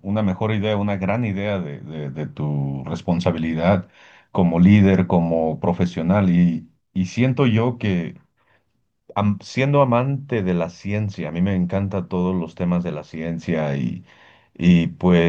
una mejor idea, una gran idea de, de- de tu responsabilidad como líder, como profesional y, y siento yo que am- siendo amante de la ciencia, a mí me encanta todos los temas de la ciencia y, y pues